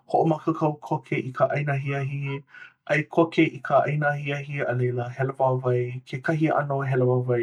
hoʻomākaukau koke i ka ʻaina ahiahi. ʻai koke i ka ʻaina ahiahi a laila hele wāwae kekahi ʻano hele wāwae